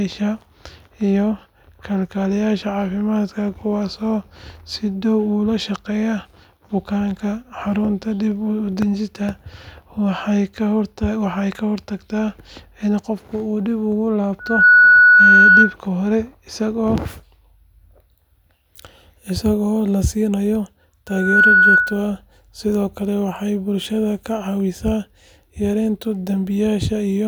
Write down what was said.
iyo kalkaaliyeyaasha caafimaadka kuwaas oo si dhow ula shaqeeya bukaanka. Xarunta dib u dajinta waxay ka hortagtaa in qofka uu dib ugu laabto dhibkii hore isagoo la siinayo taageero joogto ah. Sidoo kale waxay bulshada ka caawisaa yareynta dambiyada iyo xanuunnada la xiriira.